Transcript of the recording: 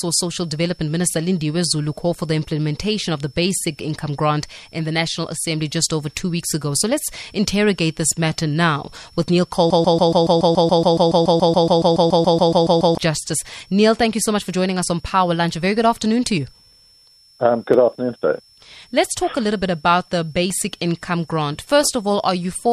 saw Social Development Minister Lindiwe Zulu call for the implementation of the basic income grant in the National Assembly just over two weeks ago. So let's interrogate this matter now with Neil Coleman, Justice. Neil, thank you so much for joining us on Power Lunch. A very good afternoon to you. Um, good afternoon, sir. Let's talk a little bit about the basic income grant. First of all, are you for